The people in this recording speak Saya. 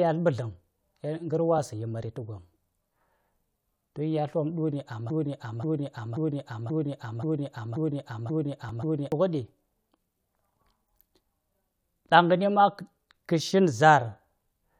yasl ɓazlaŋ, ka yel ngarwasaŋ yi mari ta gwom. To yasl wom ɗuni a marai. sughnɗi, ɗaŋni ma, ka shin zar,